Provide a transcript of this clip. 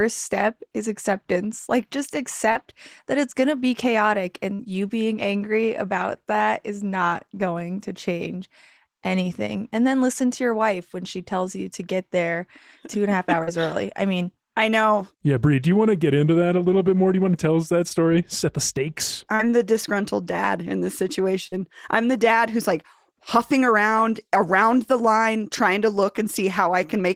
step is acceptance. Like, just accept that it's going to be chaotic, and you being angry about that is not going to change anything. And then listen to your wife when she tells you to get there two and a half hours early. I mean, I know. Yeah, Bree, do you want to get into that a little bit more? Do you want to tell us that story? Set the stakes. I'm the disgruntled dad in this situation. I'm the dad who's like, huffing around around the line trying to look and see how I can make